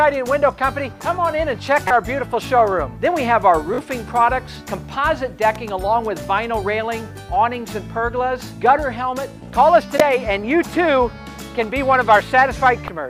Siding and Window Company. Come on in and check our beautiful showroom. Then we have our roofing products, composite decking along with vinyl railing, awnings and pergolas, gutter helmet. Call us today and you too can be one of our satisfied customers.